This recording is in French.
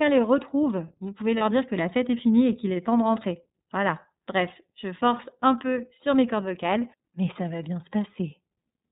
les retrouve, vous pouvez leur dire que la fête est finie et qu'il est temps de rentrer. Voilà. Bref, je force un peu sur mes cordes vocales, mais ça va bien se passer.